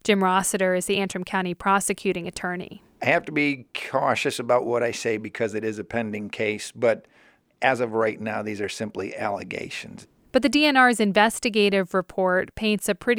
Jim Rossiter is the Antrim County prosecuting attorney. I have to be cautious about what I say because it is a pending case, but as of right now, these are simply allegations. But the DNR's investigative report paints a pretty